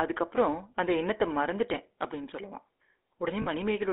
அதுக்கப்புறம் அந்த எண்ணத்தை மறந்துட்டேன் அப்படின்னு சொல்லுவான் உடனே மணிமேகலோட